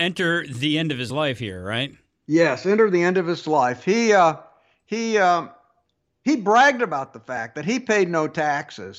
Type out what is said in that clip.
enter the end of his life here, right? Yes, enter the end of his life. He uh, he um, he bragged about the fact that he paid no taxes